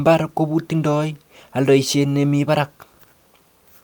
mbar kotindai aldaishet nemi barak